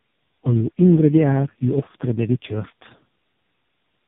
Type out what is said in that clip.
Og jo yngre de er, jo oftere ble de kjørt.